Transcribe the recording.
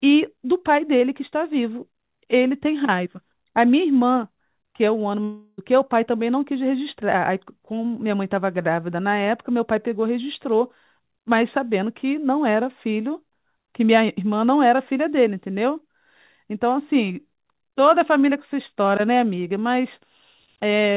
e do pai dele que está vivo. Ele tem raiva. A minha irmã, que é um ano que eu, o pai também não quis registrar. Aí, como minha mãe estava grávida na época, meu pai pegou e registrou, mas sabendo que não era filho, que minha irmã não era filha dele, entendeu? Então, assim, toda a família com sua história, né, amiga? Mas é,